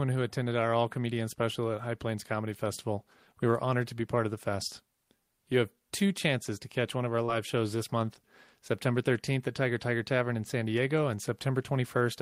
who attended our All Comedian special at High Plains Comedy Festival. We were honored to be part of the fest. You have two chances to catch one of our live shows this month September 13th at Tiger Tiger Tavern in San Diego and September 21st